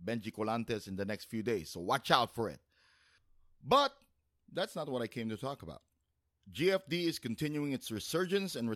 Benji Colantes, in the next few days, so watch out for it. But that's not what I came to talk about. GFD is continuing its resurgence and